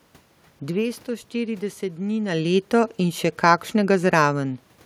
Dvesto štirideset dni na leto in še kakšnega zraven.